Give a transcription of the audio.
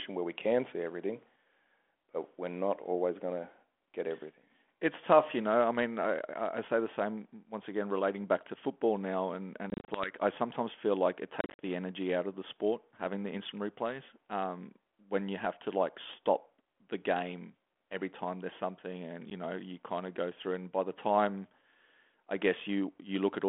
where we can see everything, but we're not always going to get everything. It's tough, you know. I mean, I, I say the same once again, relating back to football now, and, and it's like I sometimes feel like it takes the energy out of the sport having the instant replays. Um, when you have to like stop the game every time there's something and you know you kind of go through and by the time i guess you you look at